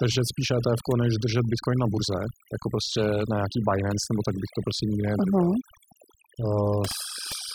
držet spíš ETF, než držet Bitcoin na burze, jako prostě na nějaký Binance, nebo tak bych to prostě nikdy nedržel. Uh-huh. Uh,